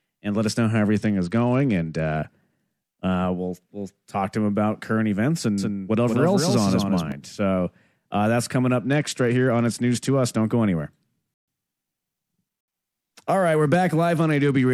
and let us know how everything is going. And uh, uh, we'll, we'll talk to him about current events and whatever else is on his mind. So uh, that's coming up next, right here on It's News to Us. Don't go anywhere. All right, we're back live on Adobe